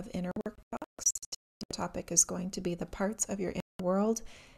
of Inner Work Talks. Today, the topic is going to be the parts of your inner world